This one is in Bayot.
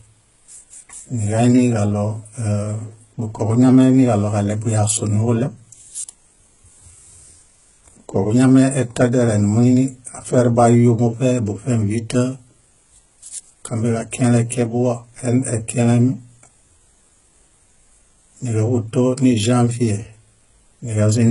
niġainiġaɭo boġuñameiniġaɭoġaɭebuyasunuġuɭew, koġuñameetadele numuiniafair bayu, búṗẽvita kambeġakiẽlekiembuġo e- e- ekiẽlemi, níġahutoniĵãvie